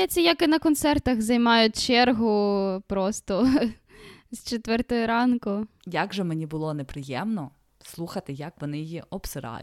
як і на концертах займають чергу просто з четвертої ранку. Як же мені було неприємно слухати, як вони її обсирають.